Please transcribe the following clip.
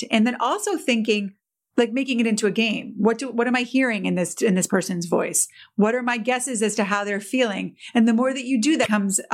And then also thinking, like making it into a game. What do, what am I hearing in this, in this person's voice? What are my guesses as to how they're feeling? And the more that you do that, becomes a